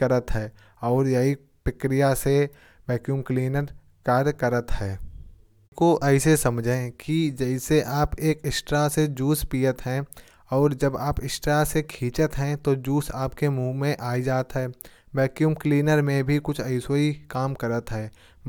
को हम स्ट्रॉ से जूस पीने के उदाहरण से समझ सकते हैं। जब आप स्ट्रॉ से खींचते हैं तो जूस आपके मुंह में आ जाता है। इसी तरह वैक्यूम क्लीनर भी धूल और गंदगी को खींचता है।